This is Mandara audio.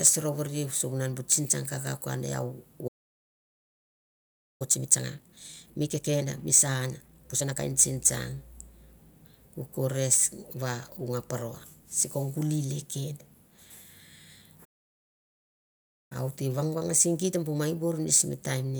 rouvoriu sivunan bu tsingtsang kakauk an iau oit na tsanga, mi keken, mi sa an bu sana kain tsingtsang, u ko res va ung nga paro sikongu lili kind a u te vangangse geit bu mai vour simi taim